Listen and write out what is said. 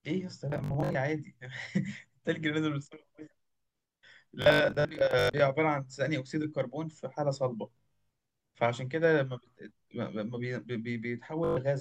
ايه يا اسطى لا ما هو ميه عادي الثلج اللي نزل بالصوت لا لا ده بيبقى بيبقى عباره عن ثاني اكسيد الكربون في حاله صلبه فعشان كده لما بت... ما ما بي... بي... بيتحول لغاز